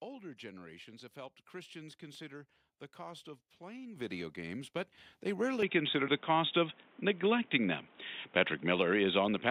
older generations have helped Christians consider the cost of playing video games, but they rarely consider the cost of neglecting them. Patrick Miller is on the